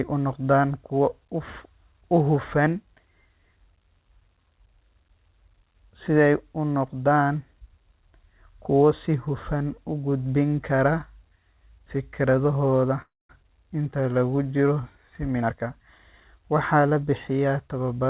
u noqdaan kuwo uf u hufan sidhay unoqdaan kuwo si hufan u gudbin kara fikradahooda. Inta lagu jiro seminar-ka, waxaa la bixiyaa tababarro